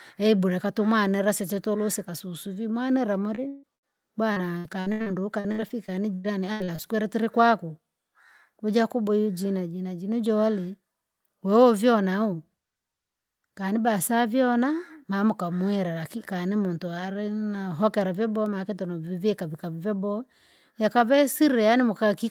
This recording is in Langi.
hebu reka twamwanirire sichee tolusika susu v ii mawanirira uri bwana we kani munduu, kanirafiki kanijirani siku ira tiri kwaku kwaja kuayiwwa ji najii nijali wewe wavyo na wuu kanibasiavyona mamwakamwira lakini kani muntu ari na hokera vyobaha novivika vyakava vyaboha, yakava yasirire yani mwakikala